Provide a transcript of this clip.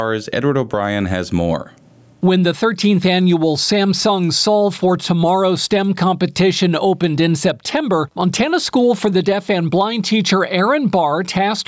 Edward O'Brien has more. When the 13th annual Samsung Solve for Tomorrow STEM competition opened in September, Montana School for the Deaf and Blind teacher Erin Barr tasked